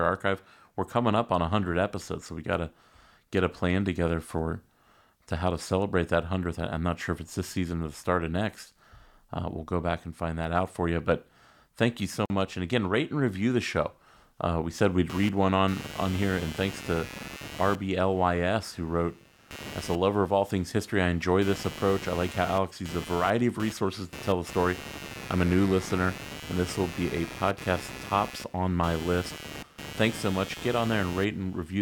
archive. We're coming up on 100 episodes, so we got to get a plan together for to how to celebrate that hundredth. I'm not sure if it's this season or the start of next. Uh, we'll go back and find that out for you. But thank you so much. And again, rate and review the show. Uh, we said we'd read one on on here, and thanks to RBLYS who wrote. As a lover of all things history, I enjoy this approach. I like how Alex uses a variety of resources to tell the story. I'm a new listener, and this will be a podcast tops on my list. Thanks so much. Get on there and rate and review